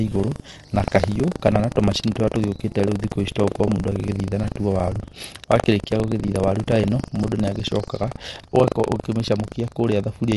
maigũrũ na kahiũ kana na tũmacini tũria tũgĩũkĩte riu thikũ ici twagũkorwo mũndũ agĩgĩthitha natuo waru. Wakĩrĩkia gũgĩthitha waru ta ĩno mũndũ nĩ agĩcokaga ũgakorwo ũkĩmĩcamũkia kũrĩa thaburia-inĩ